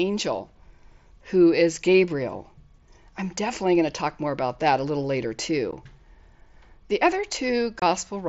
angel who is Gabriel. I'm definitely going to talk more about that a little later, too. The other two gospel